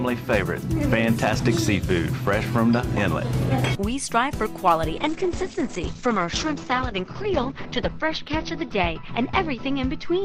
favorite. Fantastic seafood, fresh from the inlet. We strive for quality and consistency from our shrimp salad and Creole to the fresh catch of the day and everything in between,